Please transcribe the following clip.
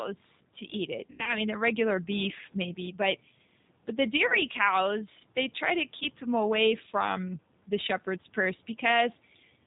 to eat it. Now, I mean, the regular beef maybe, but but the dairy cows they try to keep them away from the shepherd's purse because